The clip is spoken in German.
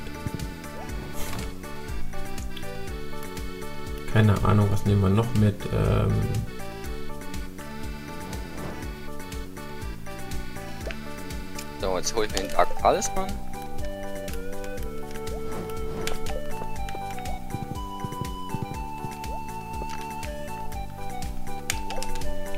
Keine Ahnung, was nehmen wir noch mit? Ähm so, jetzt hol ich mir den Dark Talisman.